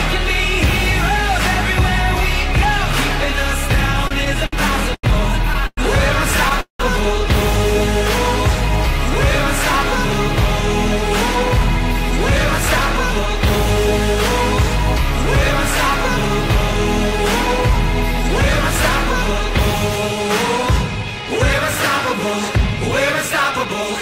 unstoppable, we're unstoppable